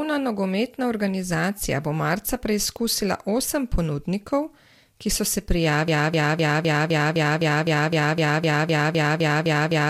nogometna organizacija bo marca preizkusila osem ponudnikov, ki so se prijavili